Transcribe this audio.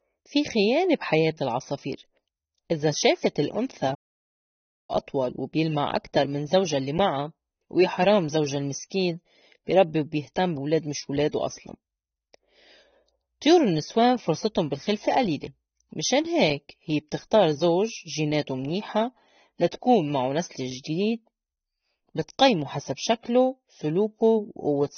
في خيانة بحياة العصافير إذا شافت الأُنثى أطول وبيلمع أكتر من زوجا لي معا ويا حرام زوجا المسكين بي ربّي وبيهْتَم بي ولاد مش ولادو أصلاً. طيور النّسوان فِرصِتُن بالخلفة قليلة، مِشان هيك هيّ بتختار زوج جيناتو منيحة لا تكون معو نسل جديد بتقيمو حسب شكلو، سلوكو، وقوّة